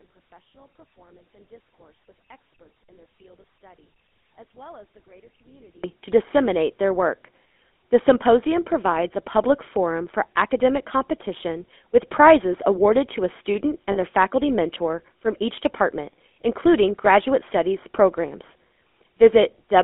in professional performance and discourse with experts in their field of study, as well as the greater community to disseminate their work. The symposium provides a public forum for academic competition with prizes awarded to a student and their faculty mentor from each department, including graduate studies programs. Visit